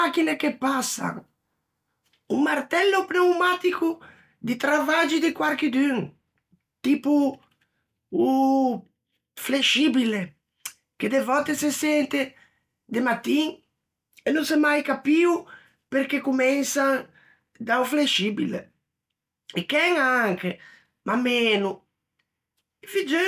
machine che passan, o martello pneumatico di travaggi de quarchidun, tipo o flescibile che de vòtte se sente de mattin, no s'é mai capio perché comensan da-o flscibile. I chen anche, ma meno, i figgeu